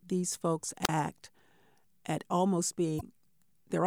these folks act at almost being they're